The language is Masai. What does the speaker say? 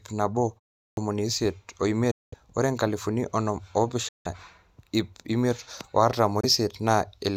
nabo ontomoni isiet oimiet ore nkalifuni onom oopishana ip imiet o artam ooisiet naa ile